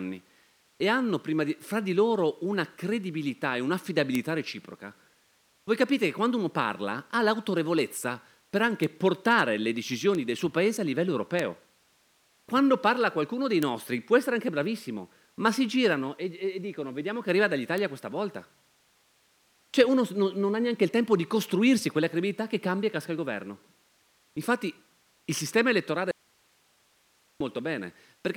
anni, e hanno di, fra di loro una credibilità e un'affidabilità reciproca, voi capite che quando uno parla ha l'autorevolezza per anche portare le decisioni del suo paese a livello europeo. Quando parla qualcuno dei nostri, può essere anche bravissimo, ma si girano e, e dicono vediamo che arriva dall'Italia questa volta. Cioè uno non ha neanche il tempo di costruirsi quella credibilità che cambia e casca il governo. Infatti il sistema elettorale molto bene, perché